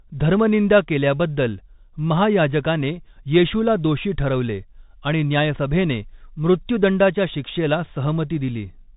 धर्मनिंदा केल्याबद्दल महायाजकाने येशूला दोषी ठरवले आणि न्यायसभेने मृत्युदंडाच्या शिक्षेला सहमती दिली.